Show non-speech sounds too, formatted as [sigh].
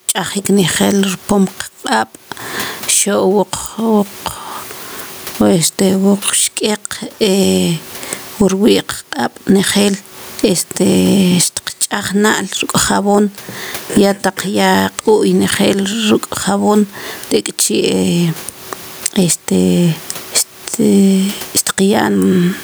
nel wu rpom qq'ab' xew wu [unintelligible] este qxk'ek e wu rwi' qq'ab' nelel este xtqch'aj na'l ruk' jabon ya taq ya q'uy nejel ruk' jabon tekchi' [hesitation] xtqya'n